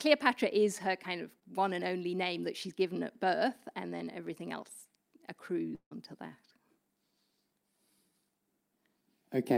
Cleopatra is her kind of one and only name that she's given at birth, and then everything else accrues onto that. Okay,